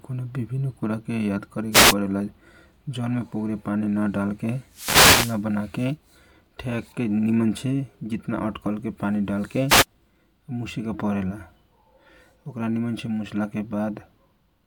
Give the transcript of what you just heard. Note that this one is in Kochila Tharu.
खुना विभिन कुरा के यादा करे के परेला जग में पोगरे पानी नेडालके गिल नवान के ठ्याक निमन जिवन पानी अडकल के मुसेके परेला ओकरा निमन से मुसाला के बाद